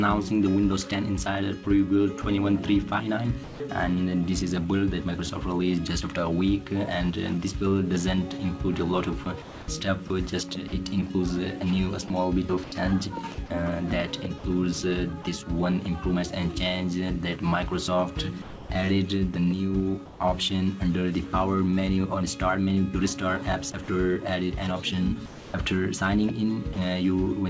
announcing the Windows 10 Insider pre-build 21359 and this is a build that Microsoft released just after a week and uh, this build doesn't include a lot of uh, stuff uh, just it includes a new a small bit of change uh, that includes uh, this one improvements and change that Microsoft added the new option under the power menu or start menu to restart apps after added an option after signing in, uh, you when